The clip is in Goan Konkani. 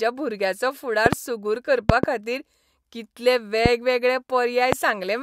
भुरग्याचो फुडार सुगूर करपाखातीर कितले वेगवेगळे पर्याय सांगले